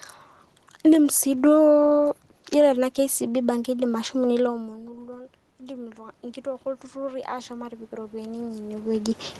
.indim si duo ore ena KCB bank indim nilo aomonu loan indim nkituaak oltururi ashomi atipik iropiyiani enye ine wueji.